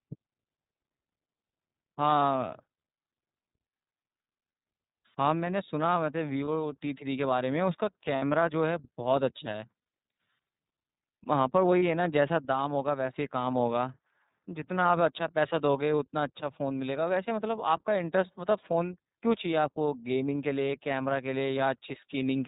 हाँ हाँ मैंने सुना मतलब वीवो टी थ्री के बारे में उसका कैमरा जो है बहुत अच्छा है हाँ पर वही है ना जैसा दाम होगा वैसे ही काम होगा जितना आप अच्छा पैसा दोगे उतना अच्छा फोन मिलेगा वैसे मतलब आपका इंटरेस्ट मतलब फोन क्यों चाहिए आपको गेमिंग के लिए कैमरा के लिए या अच्छी स्क्रीनिंग